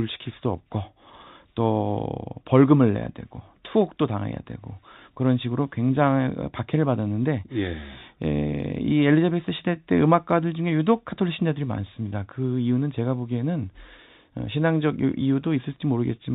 시킬 수도 없고 또 벌금을 내야 되고 투옥도 당해야 되고 그런 식으로 굉장히 박해를 받았는데 예. 에, 예, 이 엘리자베스 시대 때 음악가들 중에 유독 카톨릭 신자들이 많습니다. 그 이유는 제가 보기에는 어, 신앙적 이유도 있을지 모르겠지만은